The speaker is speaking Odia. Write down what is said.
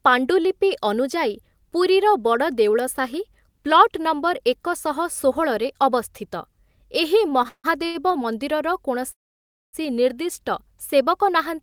ପାଣ୍ଡୁଲିପି ଅନୁଯାୟୀ, ପୁରୀର ବଡ଼ଦେଉଳ ସାହି ପ୍ଲଟ୍ ନମ୍ବର ଏକ ଶହ ଷୋହଳରେ ଅବସ୍ଥିତ, ଏହି ମହାଦେବ ମନ୍ଦିରର କୌଣସି ନିର୍ଦ୍ଦିଷ୍ଟ ସେବକ ନାହାନ୍ତି